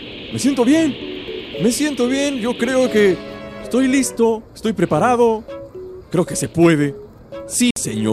Me siento bien. Me siento bien, yo creo que estoy listo, estoy preparado. Creo que se puede. Sí, señor,